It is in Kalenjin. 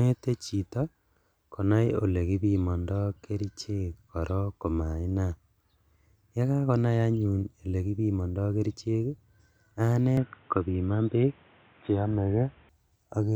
Onete chito konai elekibimondo kerichek korong komainam, yekakonai anyun elekibimondo kerichek ii anet kobiman beek cheomekee ak